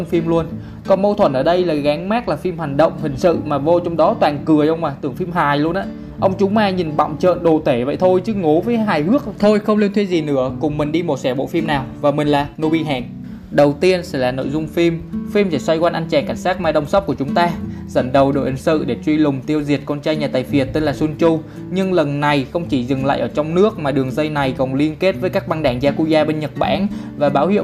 phim luôn còn mâu thuẫn ở đây là gán mát là phim hành động hình sự mà vô trong đó toàn cười không mà tưởng phim hài luôn á ông chúng ma nhìn bọng trợn đồ tể vậy thôi chứ ngố với hài hước thôi không liên thuê gì nữa cùng mình đi một xẻ bộ phim nào và mình là Nobi Hàng Đầu tiên sẽ là nội dung phim. Phim chỉ xoay quanh anh chàng cảnh sát Mai Đông Sóc của chúng ta, dẫn đầu đội hình sự để truy lùng tiêu diệt con trai nhà tài phiệt tên là Sun Chu. Nhưng lần này không chỉ dừng lại ở trong nước mà đường dây này còn liên kết với các băng đảng Yakuza bên Nhật Bản và báo hiệu